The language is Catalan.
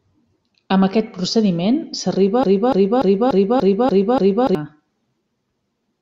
Amb aquest procediment, s'arriba